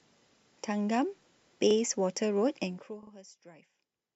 Thanggam Bayswater Road and Crowhurst Drive